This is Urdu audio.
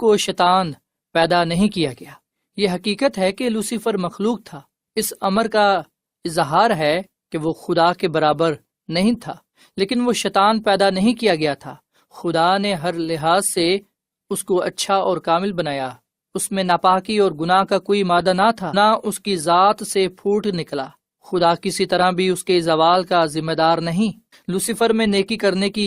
کو شیطان پیدا نہیں کیا گیا یہ حقیقت ہے کہ لوسیفر مخلوق تھا اس امر کا اظہار ہے کہ وہ خدا کے برابر نہیں تھا لیکن وہ شیطان پیدا نہیں کیا گیا تھا خدا نے ہر لحاظ سے اس کو اچھا اور کامل بنایا اس میں ناپاکی اور گناہ کا کوئی مادہ نہ تھا گناہ اس کی ذات سے پھوٹ نکلا خدا کسی طرح بھی اس کے زوال کا ذمہ دار نہیں لوسیفر میں نیکی کرنے کی